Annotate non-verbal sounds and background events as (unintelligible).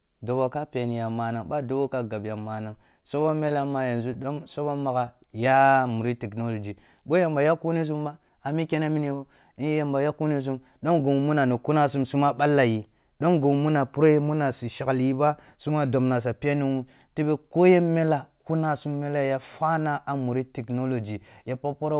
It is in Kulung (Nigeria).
dobo ka peniya manang, (unintelligible) suɓo mela yanzu ɗom suɓo magha ya muri technology, ɓoh yamba yak kuni suni ba a mi kene mi ni ni yen ni yamba yak kunisum, dom ghi muna kunasum suma ɓalla yi, ɗom ghi muna pureh muna su shakli yi ba, suma dobna ya peni wan, tebe ko yen mela kunasum mele ya fwana a muri technology. Ya pagh poroh